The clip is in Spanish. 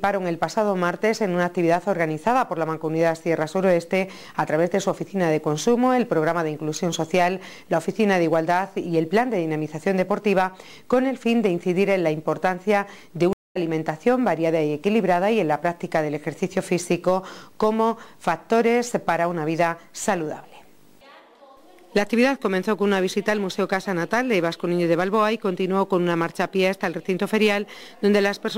el pasado martes en una actividad organizada por la Mancomunidad Sierra Suroeste a través de su oficina de consumo, el programa de inclusión social, la oficina de igualdad y el plan de dinamización deportiva con el fin de incidir en la importancia de una alimentación variada y equilibrada y en la práctica del ejercicio físico como factores para una vida saludable. La actividad comenzó con una visita al Museo Casa Natal de Vasco Niño de Balboa y continuó con una marcha a pie hasta el recinto ferial, donde las personas